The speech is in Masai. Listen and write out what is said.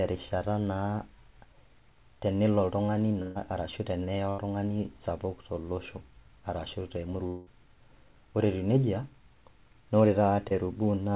terishata naa tenelo oltung'ani naa arashu teneye oltung'ani sapuk tolosho arashu temurua ore etiu nejia nore taata tero bur